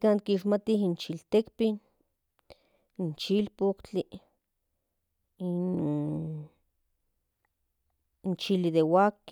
Nikan kishmati in chiltekpin in chilpotl in chili de huaskli